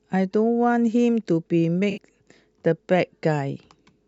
I don't want him to be made the bad guy